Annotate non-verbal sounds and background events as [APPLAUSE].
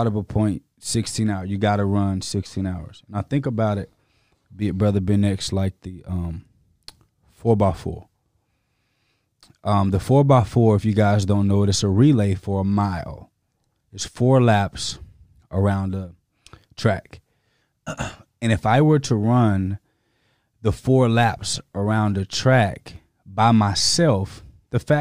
up a point 16 hours. You got to run 16 hours. And I think about it, be it Brother Ben X, like the um, four by four. Um, the four by four, if you guys don't know, it's a relay for a mile. It's four laps around a track. [CLEARS THROAT] And if I were to run the four laps around a track by myself, the